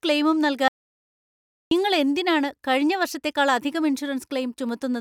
ക്ലെയിമും നൽകാതെ നിങ്ങൾ എന്തിനാണ് കഴിഞ്ഞ വർഷത്തേക്കാളധികം ഇൻഷുറൻസ് ക്ലെയിം ചുമത്തുന്നത്?